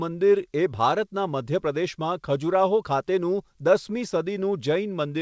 મંદિર એ ભારતના મધ્ય પ્રદેશમાં ખજુરાહો ખાતેનું દસમી સદીનું જૈન મંદિર